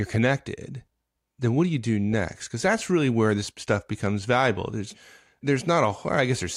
you're connected, then what do you do next? Because that's really where this stuff becomes valuable. There's there's not a I guess there's